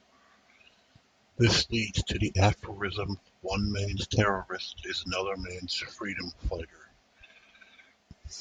This leads to the aphorism "one man's terrorist is another man's freedom fighter".